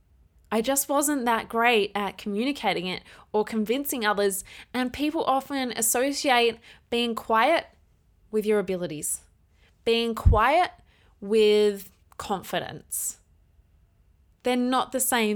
I just wasn't that great at communicating it or convincing others, and people often associate being quiet with your abilities, being quiet with confidence. They're not the same